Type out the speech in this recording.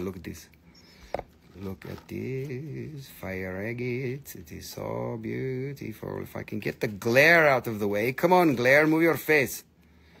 Look at this. Look at this fire agate. It is so beautiful. If I can get the glare out of the way. Come on, glare, move your face.